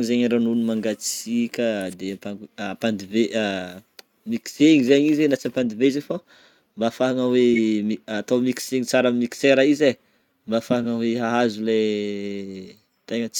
zegny ronono magnatsiaka de mixena zegny izy na tsy ampandivezigna fô mba afahagna hoe atao mixena tsara amin'ny mixera izy e mba afahagna hoe ahazo le tegna